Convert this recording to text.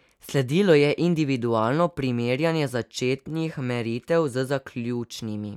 Sledilo je individualno primerjanje začetnih meritev z zaključnimi.